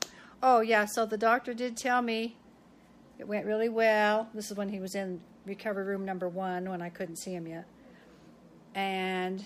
Oh, yeah, so the doctor did tell me it went really well. This is when he was in recovery room number one when I couldn't see him yet. And